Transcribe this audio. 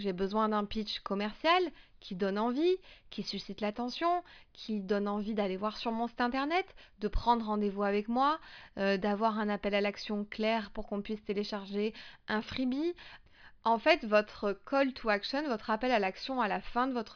j'ai besoin d'un pitch commercial qui donne envie, qui suscite l'attention, qui donne envie d'aller voir sur mon site internet, de prendre rendez-vous avec moi, euh, d'avoir un appel à l'action clair pour qu'on puisse télécharger un freebie, en fait, votre call to action, votre appel à l'action à la fin de votre